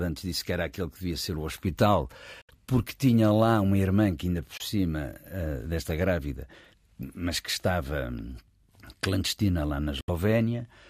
antes, disse que era aquele que devia ser o hospital, porque tinha lá uma irmã que, ainda por cima eh, desta grávida, mas que estava hum, clandestina lá na Eslovénia.